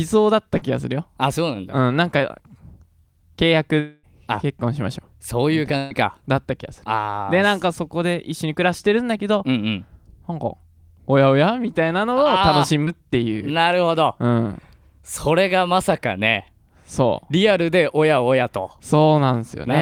造だった気がするよあそうなんだ、うん、なんか契約結婚しましょうそういう感じかだった気がするあでなんかそこで一緒に暮らしてるんだけど、うんうん、なんかおやおやみたいなのを楽しむっていうなるほど、うん、それがまさかねそうリアルでおやおやとそうなんですよねな